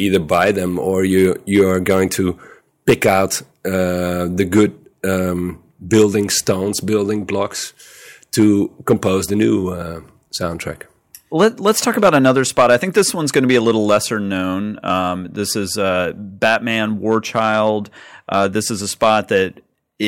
either buy them or you you are going to pick out uh, the good um, building stones, building blocks to compose the new uh, soundtrack. Let, us talk about another spot. I think this one's going to be a little lesser known. Um, this is uh, Batman War Child. Uh, this is a spot that